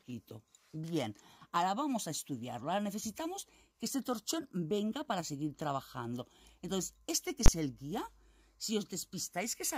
poquito. Bien, ahora vamos a estudiarlo. Ahora necesitamos que este torchón venga para seguir trabajando. Entonces, este que es el guía, si os despistáis que es